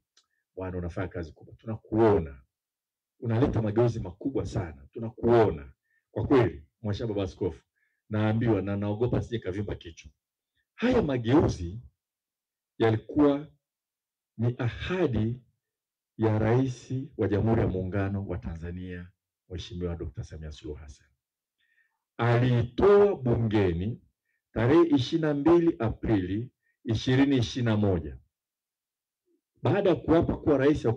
bwana, unafanya kazi kubwa, tunakuona unaleta mageuzi makubwa sana, tunakuona kwa kweli. Mwasha baba askofu, naambiwa na naogopa sije kavimba kichwa. Haya mageuzi yalikuwa ni ahadi ya rais wa Jamhuri ya Muungano wa Tanzania Mheshimiwa Dr. Samia Suluhu Hassan aliitoa bungeni tarehe ishirini na mbili Aprili ishirini ishirini na moja baada ya kuapa kuwa rais.